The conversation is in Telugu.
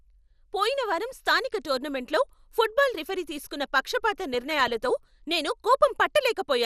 పోయిన వారం స్థానిక టోర్నమెంట్లో, ఫుట్బాల్ రిఫరీ తీసుకున్న పక్షపాత నిర్ణయాలతో నేను కోపం పట్టలేకపోయాను.